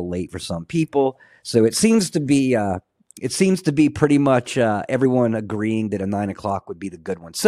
late for some people. So it seems to be uh, it seems to be pretty much uh, everyone agreeing that a nine o'clock would be the good one.